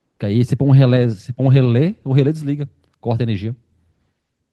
Que aí você põe um relé, você põe um relé, o relé desliga, corta a energia.